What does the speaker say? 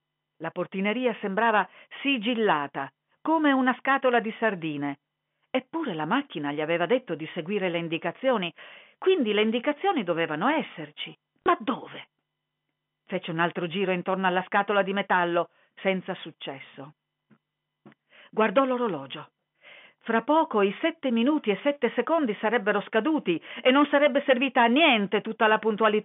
La portineria sembrava sigillata, come una scatola di sardine. Eppure la macchina gli aveva detto di seguire le indicazioni, quindi le indicazioni dovevano esserci. Ma dove? Fece un altro giro intorno alla scatola di metallo, senza successo. Guardò l'orologio. Fra poco i sette minuti e sette secondi sarebbero scaduti e non sarebbe servita a niente tutta la puntualità